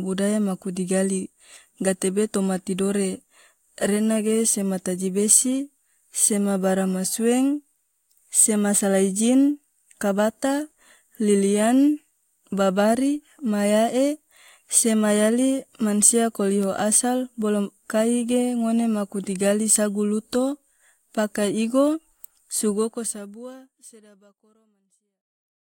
budaya maku digali, gatebe toma tidore rena ge sema taji besi, sema bara masueng, sema salai jin, kabata, liliyan, babari, mayae, sema yali mansia koliho asal bolo kai ge ngone maku digali sagu luto, paka igo, sugoko sabua, sedaba koro mansia.